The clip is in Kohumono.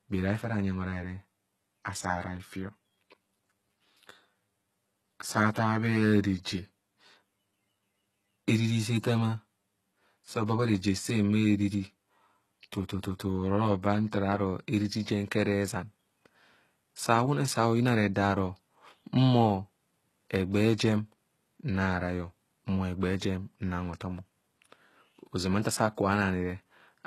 birai fara hanyenq horai re, asa arai fe. Asa attah bhareja, eriri sa ethama sa oba bha reje sen bha eriri tu tu tu tu or ora ora oba nta ɛriri jem ekere ezang, sa awune sa ayina reda aro nhumo egbee jem nrairai o, nhumo egbee jem nnang hothomo. Ozama nta asa kubho ana ani re